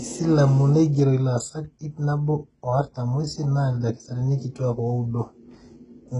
isilamu neigerro ilaasak ip nabo o artam oisiet aa ildakitarini kituaak ooudo,